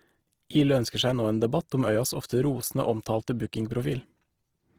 Ihle ønsker seg nå en debatt om Øyas ofte rosende omtalte bookingprofil.